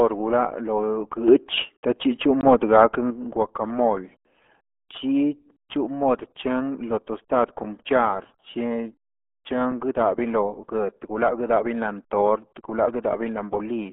wla, lo kochə daa chichon mod gakə wakamol, chid mod chan lo tostad kon bchard ch- changuida binlo etgon lagunlabilan tort, lagunlabilan boliy,